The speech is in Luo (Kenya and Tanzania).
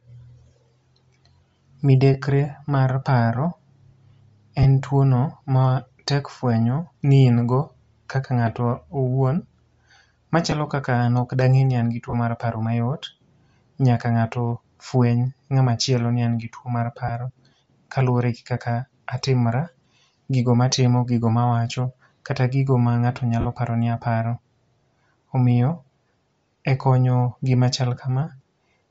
Midekre mar paro en two no ma tek fwenyo ni in go kaka ngáto owuon. Ma chalo kaka an ok da ngé ni an go two mar paro mayot. Nyaka ngáto fweny, ngáma chielo ni an gi two ma paro. Ka luwore gi kaka atimora. Gigo ma atimo, gigo ma awacho, kata gigo ma ngáto nyalo paro ni aparo. Omiyo e konyo gima chal kama,